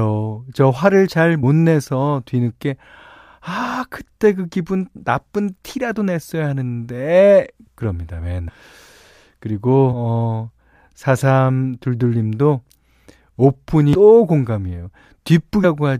저예요. 저 화를 잘 못 내서 뒤늦게, 아, 그때 그 기분 나쁜 티라도 냈어야 하는데, 그럽니다. 맨날. 그리고, 어, 4322님도 오프닝 또 공감이에요. 뒷북이라고